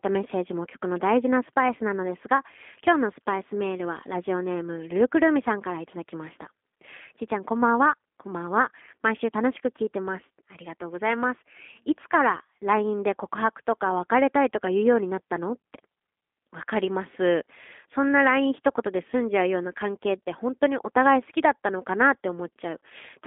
たメッセージも曲の大事なスパイスなのですが今日のスパイスメールはラジオネームルルクルミさんからいただきましたちーちゃんこんばんはこんばんは。毎週楽しく聞いてます。ありがとうございます。いつから LINE で告白とか別れたいとか言うようになったのって。わかります。そんな LINE 一言で済んじゃうような関係って本当にお互い好きだったのかなって思っちゃう。